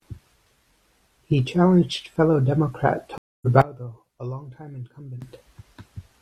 He challenged fellow Democrat Tony Ribaudo, a longtime incumbent.